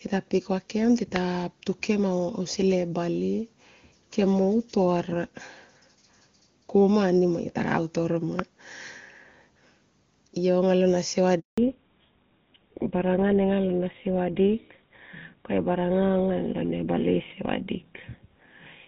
tita pikua kem tita pyu kem ausi le bale kem mo utor kuma nima yo taga utor enima yo nga lo nasivadik. baranga lo nasi vadik.